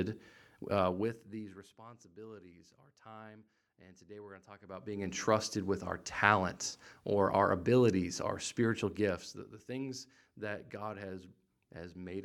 uh, with these responsibilities, our time, and today we're going to talk about being entrusted with our talents or our abilities, our spiritual gifts, the, the things that God has has made